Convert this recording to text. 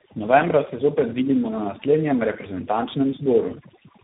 Novembra se zopet vidimo na naslednjem reprezentančnem zboru.